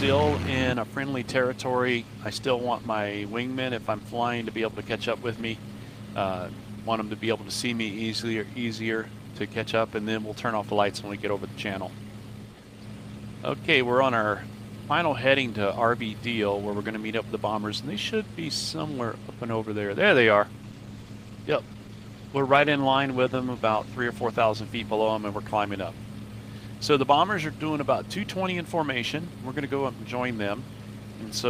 still in a friendly territory. I still want my wingmen, if I'm flying, to be able to catch up with me. Uh, want them to be able to see me easier, easier to catch up, and then we'll turn off the lights when we get over the channel. Okay, we're on our final heading to RV Deal, where we're going to meet up with the bombers, and they should be somewhere up and over there. There they are. Yep. We're right in line with them, about three or 4,000 feet below them, and we're climbing up. So the bombers are doing about 220 in formation. We're going to go up and join them. And so